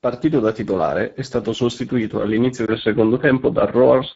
Partito da titolare, è stato sostituito all'inizio del secondo tempo da Roar